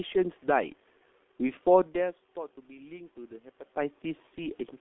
patients died with four death thought to be linked to the Hepatitis C